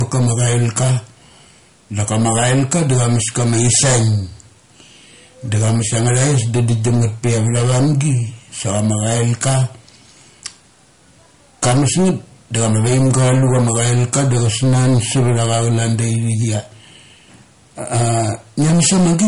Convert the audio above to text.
kama chailka da kams cailka da cha mes kama aisang. Da cha mes angngathais da dik dum ngeth peia avamgi sa chama chaika kamesngeth da chama vaimga chalu chama cailka da cha snun suvathana clan da ithik ia, a ma ngia mus ama git?